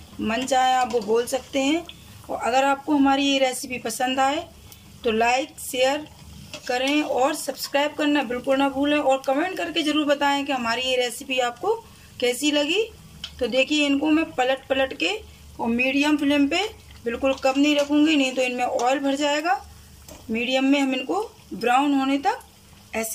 मन चाहे आप वो बोल सकते हैं और अगर आपको हमारी ये रेसिपी पसंद आए तो लाइक शेयर करें और सब्सक्राइब करना बिल्कुल ना भूलें और कमेंट करके ज़रूर बताएं कि हमारी ये रेसिपी आपको कैसी लगी तो देखिए इनको मैं पलट पलट के और मीडियम फ्लेम पे बिल्कुल कम नहीं रखूँगी नहीं तो इनमें ऑयल भर जाएगा मीडियम में हम इनको ब्राउन होने तक ऐसे